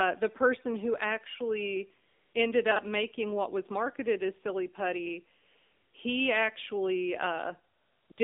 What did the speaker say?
the person who actually ended up making what was marketed as silly putty, he actually uh,